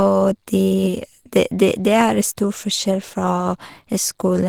Og de det det det er stor forskjell fra skolen